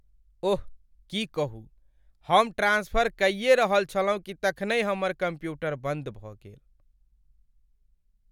ओह, की कहू, हम ट्रान्सफर कइये रहल छलहुँ कि तखनहि हमर कम्प्यूटर बन्द भऽ गेल।